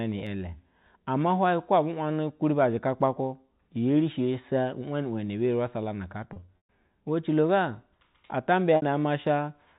ni eile ama huwaye ko abu vone huri bi ashika lepar e erishi sa weni weni abi zhe sala na atao uve ecilo ga ata biya maa asha